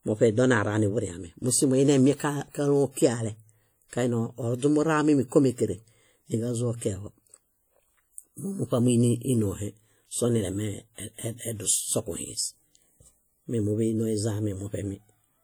moṗedonara niḃuriame. Mósimo inemieŋ ka- kálom kiale kaini oźumura mími kom ékeren, níġazo keeġo. Mómuṗamiini ínoohesonilemee e- e- edus soġuhĩs me múḃeinoo izamimuṗemi,